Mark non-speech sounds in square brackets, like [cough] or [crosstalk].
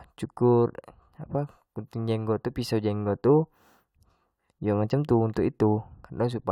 cukur apo gunting jenggot tu piso jenggot tu [noise] yo macam tu yo untuk itu kareno supayo